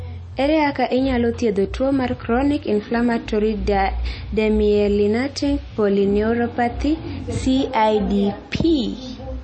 Ere kaka inyalo thiedho tuo mar chronic inflammatory demyelinating polyneuropathy (CIDP)?